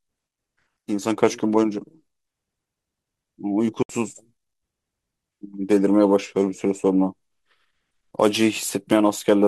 İnsan kaç gün boyunca uykusuz delirmeye başlıyor bir süre sonra. Acıyı hissetmeyen askerler